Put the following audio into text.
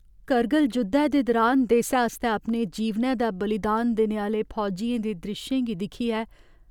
कर्गिल जुद्धै दे दुरान देसै आस्तै अपने जीवनै दा बलिदान देने आह्‌ले फौजियें दे द्रिश्शें गी दिक्खियै